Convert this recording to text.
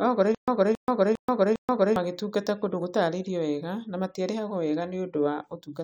Aongereire magĩtungata kũndũ gũtaarĩirio wega na matiarĩhagwo wega nĩ ũndũ wa ũtungata